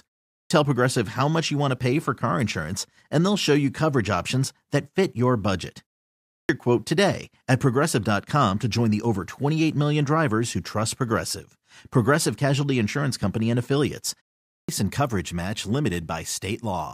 tell Progressive how much you want to pay for car insurance, and they'll show you coverage options that fit your budget. your quote today at progressive.com to join the over 28 million drivers who trust Progressive. Progressive Casualty Insurance Company and Affiliates. Price and coverage match limited by state law.